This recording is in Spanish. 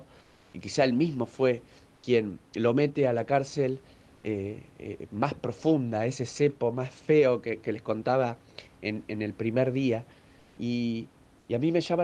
y quizá él mismo fue quien lo mete a la cárcel eh, eh, más profunda, ese cepo más feo que, les contaba en, el primer día. Y, a mí me llama